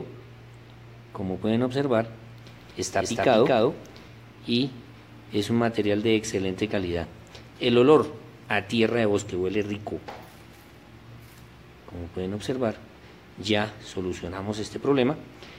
como pueden observar, está picado y es un material de excelente calidad. El olor a tierra de bosque huele rico. Como pueden observar, ya solucionamos este problema.